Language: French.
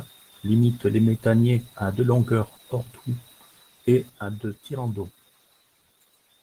limite les méthaniers à de longueur hors-tout et à de tirant d'eau.